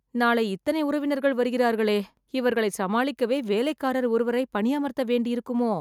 நாளை இத்தனை உறவினர்கள் வருகிறார்களே.. இவர்களை சமாளிக்கவே வேலைக்காரர் ஒருவரை பணியமர்த்த வேண்டியிருக்குமோ..